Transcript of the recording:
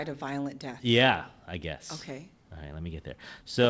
a violent death. Yeah, I guess. Okay. All right, let me get there. So